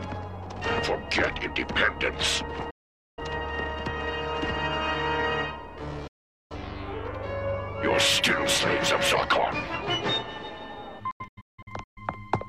Forget independence. You're still slaves of Zarkon.